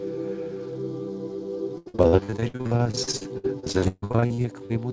Благодарю вас за внимание к моему